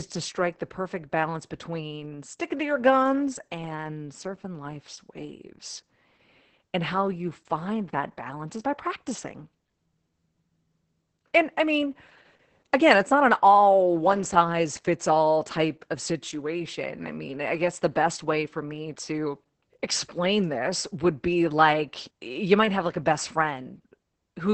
to strike the perfect balance between sticking to your guns and surfing life's waves. And how you find that balance is by practicing. And I mean, again, it's not an all one size fits all type of situation. I mean, I guess the best way for me to explain this would be like you might have like a best friend who